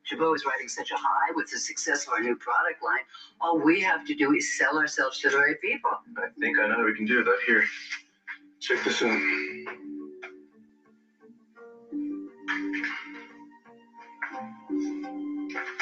Jabot is riding such a high with the success of our new product line. All we have to do is sell ourselves to the right people. I think I know that we can do that. Here, check this out.